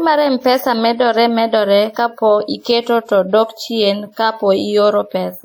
mar mpesa medore medore kapo iketo to dok chien kapo ioro pesa